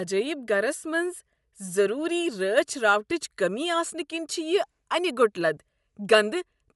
عجٲیب گرس منٛز ضروٗری رٲچھ راوٹھٕچ کٔمی آسنہٕ کنۍ چھ یہ انہِ گوٚٹ لد، گندٕ